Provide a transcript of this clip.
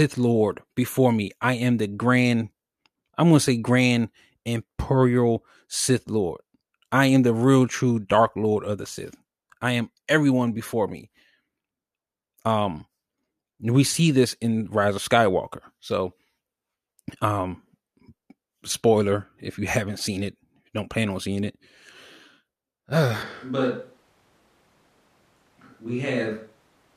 Lord before me. I am the grand, I'm gonna say grand imperial Sith Lord. I am the real true Dark Lord of the Sith. I am everyone before me. Um, we see this in Rise of Skywalker. So, um, spoiler if you haven't seen it, don't plan on seeing it. Uh, but we have